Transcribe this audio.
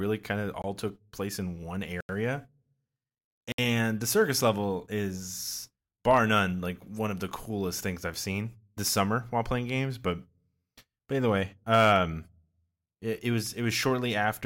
really kind of all took place in one area. And the circus level is bar none like one of the coolest things I've seen this summer while playing games. But but either way, um, it, it was it was shortly after